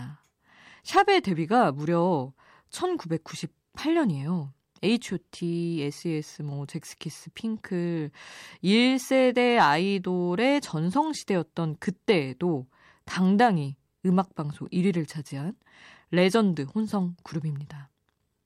샵의 데뷔가 무려 1998년이에요. H.O.T, S.E.S, 뭐 잭스키스, 핑클 1세대 아이돌의 전성시대였던 그때에도 당당히 음악방송 1위를 차지한 레전드 혼성 그룹입니다.